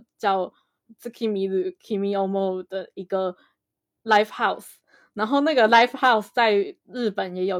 叫 z k i m i k i m i o m o 的一个 live house，然后那个 live house 在日本也有